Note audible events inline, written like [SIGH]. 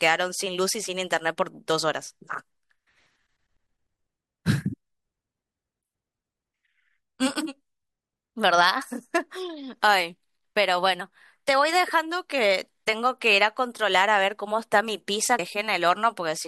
quedaron sin luz y sin internet por dos horas. [LAUGHS] ¿Verdad? [LAUGHS] Ay, pero bueno, te voy dejando que tengo que ir a controlar a ver cómo está mi pizza dejé en el horno porque si